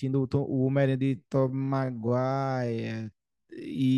o, Tom, o Homem-Aranha de Tobey Maguire